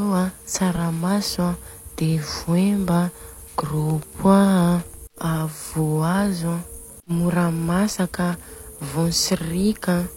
an, tsaramaso an, dia vhoemba an, gropôa an, a vôhazo an, mora masaka an, vôntsirika an,